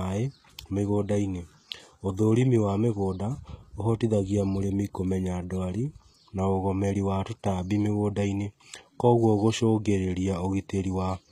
maaĩ mũgũnda-inĩ. Ũthũrimi wa mĩgũnda, ũhotithagia mũrĩmĩ kũmenya ndwari na ũgũmĩri wa tũtambi mĩgũnda-inĩ. Koguo gũcũngĩrĩria ũgitĩri wa